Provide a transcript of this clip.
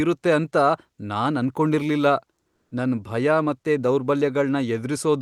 ಬೀರುತ್ತೆ ಅಂತ ನಾನ್ ಅನ್ಕೊಂಡಿರ್ಲಿಲ್ಲ! ನನ್ ಭಯ ಮತ್ತೆ ದೌರ್ಬಲ್ಯಗಳ್ನ ಎದ್ರಿಸೋದು